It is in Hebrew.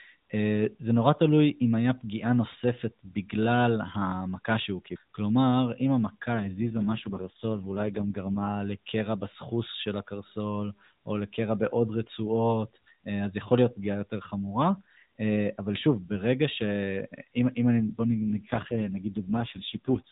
אה, זה נורא תלוי אם היה פגיעה נוספת בגלל המכה שהוא קיבל. כלומר, אם המכה הזיזה משהו בקרסול ואולי גם גרמה לקרע בסחוס של הקרסול, או לקרע בעוד רצועות, אה, אז יכול להיות פגיעה יותר חמורה. אבל שוב, ברגע ש... אם, אם אני... בואו ניקח נגיד דוגמה של שיפוץ.